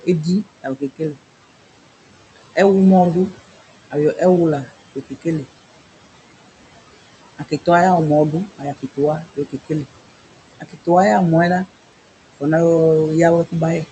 edi layɔ kekele ɛwʋmɔ ɔdʋ ayɔ ɛwʋ la yɔkekele akitiwa ayʋ amɔ ɔdʋ ayɔ akitiwa la yɔkekele akitiwa ayʋ amɔɛla wʋfɔ nayɔ awɛ kʋbayɛ